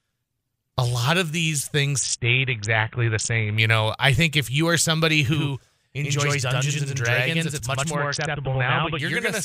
a lot of these things stayed exactly the same. You know, I think if you are somebody who enjoys Dungeons and Dragons, it's much more acceptable now, but you're going to see